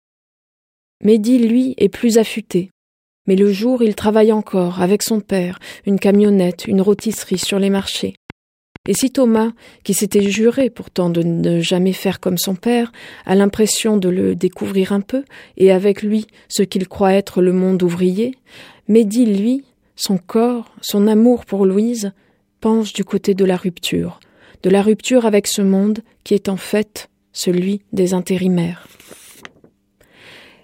Mehdi, lui, est plus affûté. Mais le jour, il travaille encore, avec son père, une camionnette, une rôtisserie sur les marchés, et si Thomas, qui s'était juré pourtant de ne jamais faire comme son père, a l'impression de le découvrir un peu, et avec lui ce qu'il croit être le monde ouvrier, Mehdi, lui, son corps, son amour pour Louise, pense du côté de la rupture, de la rupture avec ce monde qui est en fait celui des intérimaires.